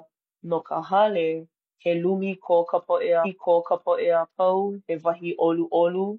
no ka hale, he lumi ko ka poʻe a pau. He wahi ʻoluʻolu.